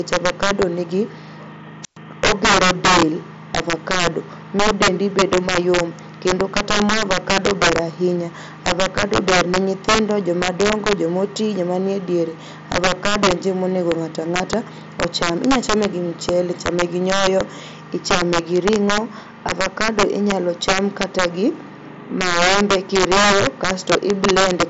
kech avakado nigi, ogero del, avakado miyo dendi bedo mayom kendo kata moo avakado ber ainya. Avakado berne nyithindo, jomadongo, jomotii, jomanie diere. Avakado en chiemo monego ng'atang'ata ocham. Inyachame gi mchele, ichame gi nyoyo, ichame gi ring'o. Avakado inyalo cham kata gi maembe kiriwo kasto i blend e